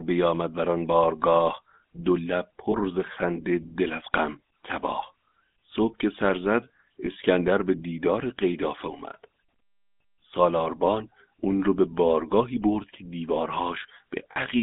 بیامد بر آن بارگاه دو لب پر خنده دل از غم تباه صبح که سر زد اسکندر به دیدار قیدافه اومد سالاربان اون رو به بارگاهی برد که دیوارهاش به عقیق